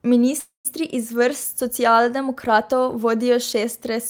Ministri iz vrst socialdemokratov vodijo šest